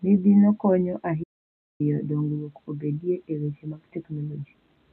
Midhino konyo ahinya miyo dongruok obedie e weche mag teknoloji.